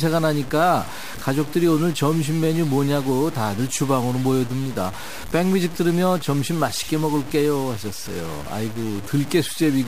냄새가 나니까 가족들이 오늘 점심 메뉴 뭐냐고 다들 주방으로 모여듭니다. 백뮤직 들으며 점심 맛있게 먹을게요 하셨어요. 아이고 들깨